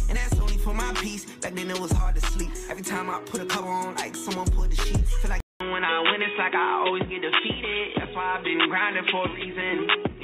And that's only for my peace. Back then it was hard to sleep. Every time I put a cover on, like someone put the sheets. Feel like even when I win, it's like I always get defeated. That's why I've been grinding for a reason.